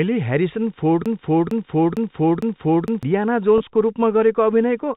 मैले Harrison फोर्डको Indiana जोन्सको रूपमा गरेको अभिनयको